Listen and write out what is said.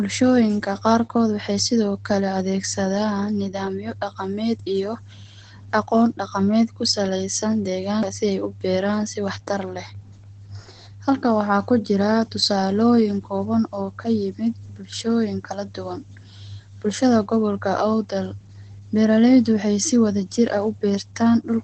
Bulshoyinka qaar kodhi waxay sidho kale adegsadhan nidhamyo daqameed iyo aqoon daqameet kusalaysan degankasi si ay uberaan si wax taar leeh. Halkaan waxa kujira tusaloyiin kowaan oo kayamid bulshoyin kaladuwan bulshada qobolka aqudaran. Berralayda sidha waxa jir waxay u beertan dulka